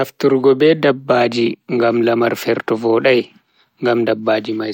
Naftturgo be dabbaji ngam lamar ferto vodai. Ngam dabbaji mai